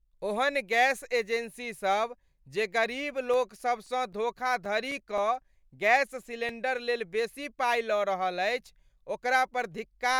ओहन गैस एजेंसीसभ जे गरीब लोकसभसँ धोखाधड़ी कऽ गैस सिलेंडर लेल बेसी पाइ लऽ रहल अछि ओकरा पर धिक्कार